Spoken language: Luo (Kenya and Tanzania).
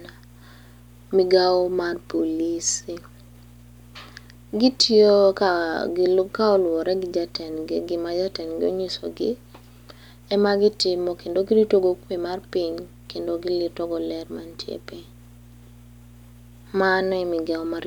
migao mar polise. Gitiyoga ka oluwore gi jatendgi, gima jatendgi ong'isogi, ema gitimo kendo giritogo kwe mar piny kendo giritogo ler mantie e piny. Mano e migao